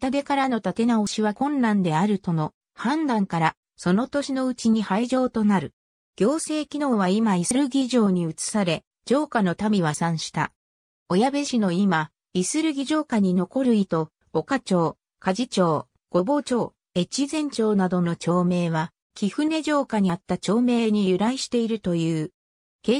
手からの立て直しは困難であるとの判断から、その年のうちに廃城となる。行政機能は今イスルギ城に移され、城下の民は算した。親部市の今、イスルギ城下に残る糸、岡町、地町、御坊町、越前町などの町名は、貴船城下にあった町名に由来しているという。慶